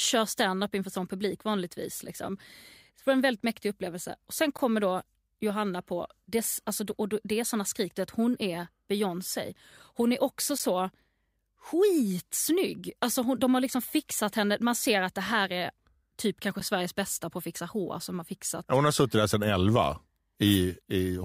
kör stand-up inför sån publik vanligtvis. Liksom. Så det var en väldigt mäktig upplevelse. Och Sen kommer då Johanna på, det, alltså, och det är såna skrik, det att hon är Beyoncé. Hon är också så skitsnygg. Alltså hon, de har liksom fixat henne, man ser att det här är typ kanske Sveriges bästa på att fixa hår som har fixat. Hon har suttit där sedan 11 i, i